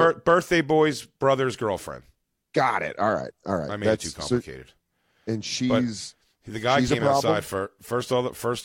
bir- birthday boy's brother's girlfriend. Got it. All right, all right. I made That's, it too complicated. So, and she's but the guy she's came outside for first. All the, first